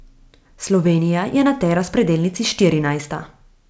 Slovenija je na tej razpredelnici štirinajsta.